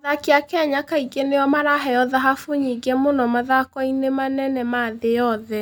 Athaki a Kenya kaingĩ nĩo maraheo thahabu nyingĩ mũno mathako-inĩ manene ma thĩ yothe.